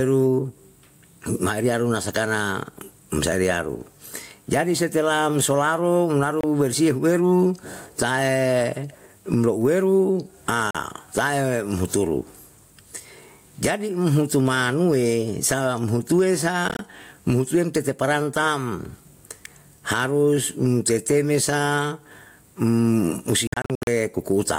eru mahiyaru na saka na umsae riyaru. Jadi seteah umsolaru umnaru bersih ehu eru tae umleuweru, tae umhutur. jadi umhutu manuwe salam hutuwe sa umhutuwe teteparang tam, harus umteteme sa umhusinaru re kuku uta,